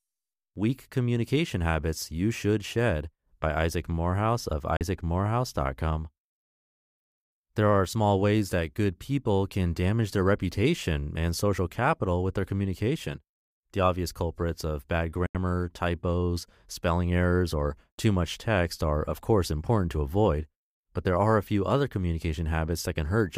Weak Communication Habits You Should Shed by Isaac Morehouse of isaacmorehouse.com. There are small ways that good people can damage their reputation and social capital with their communication. The obvious culprits of bad grammar, typos, spelling errors, or too much text are, of course, important to avoid, but there are a few other communication habits that can hurt